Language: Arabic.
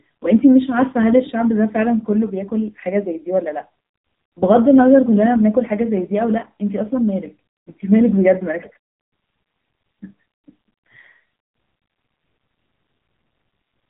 وانت مش عارفه هل الشعب ده فعلا كله بياكل حاجه زي دي ولا لا بغض النظر كلنا بناكل حاجه زي دي او لا انت اصلا مالك انت مالك بجد مالك